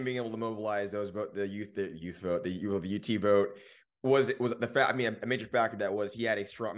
being able to mobilize those vote, the youth, the youth vote, the, well, the UT vote was was the fact. I mean, a major factor that was he had a strong. I